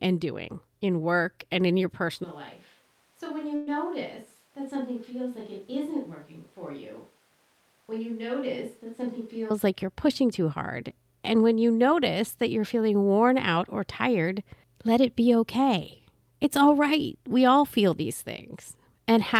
and doing in work and in your personal life. So when you notice that something feels like it isn't working for you, when you notice that something feels like you're pushing too hard, and when you notice that you're feeling worn out or tired, let it be okay. It's all right. We all feel these things. And have